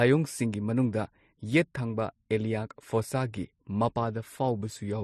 ꯂꯥꯏꯑꯣꯡꯁꯤꯡꯒꯤ ꯃꯅꯨꯡꯗ ꯌꯦꯠ ꯊꯪꯕ ꯏꯂꯤꯌꯥꯛ ꯐꯣꯁꯥꯒꯤ ꯃꯄꯥꯗ ꯐꯥꯎꯕꯁꯨ